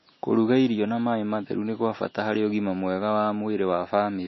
Kũruga irio na maĩ matheru nĩ kwa bata harĩ ũgima mwega wa mwĩrĩ wa famĩrĩ.